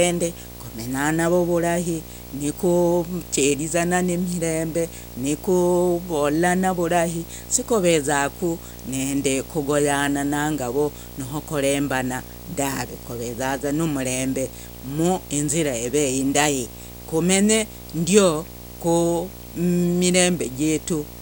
komenya navo vurahi nikucherizana imirembe nikuvolana vulahj sikovezaku nindi kugoyana nangavo nokorembana dave kovezaza mumrembr ninzira eve indahi komenyendio kumirembe jitu